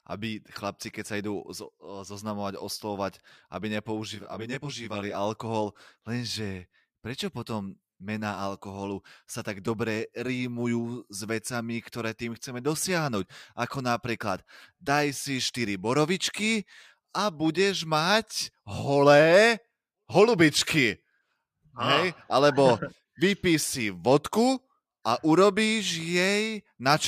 aby chlapci, keď sa idú zoznamovať, oslovať, aby, nepoužív, aby nepožívali alkohol, lenže prečo potom mená alkoholu sa tak dobre rímujú s vecami, ktoré tým chceme dosiahnuť. Ako napríklad, daj si 4 borovičky a budeš mať holé holubičky. Ah. Hej? Alebo vypíš si vodku a urobíš jej na